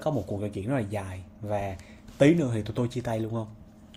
có một cuộc trò chuyện rất là dài và tí nữa thì tụi tôi chia tay luôn không